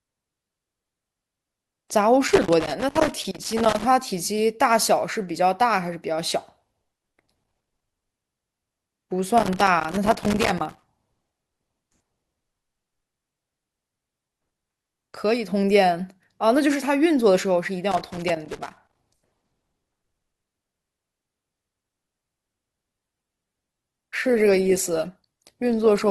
杂物室多一点？那它的体积呢？它的体积大小是比较大还是比较小？不算大，那它通电吗？可以通电啊，那就是它运作的时候是一定要通电的，对吧？是这个意思。运作时